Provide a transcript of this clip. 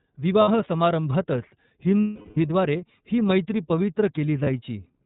विवाह समारंभातच हिंदू विधीद्वारे ही मैत्री पवित्र केली जायची.